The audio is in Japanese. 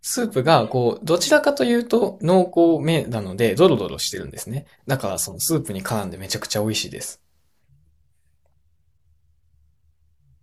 スープが、こう、どちらかというと濃厚めなので、ドロドロしてるんですね。だから、そのスープに絡んでめちゃくちゃ美味しいです。